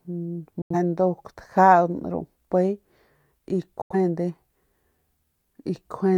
meje nduk de ru mpe y